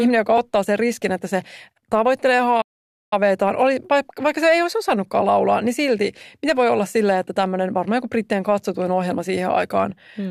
Ihminen, joka ottaa sen riskin, että se tavoittelee haaveitaan, oli, vaikka, vaikka se ei olisi osannutkaan laulaa, niin silti, mitä voi olla silleen, että tämmöinen varmaan joku brittien katsotuin ohjelma siihen aikaan mm.